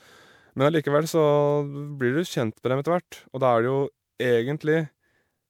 Men allikevel så blir du kjent med dem etter hvert, og da er det jo egentlig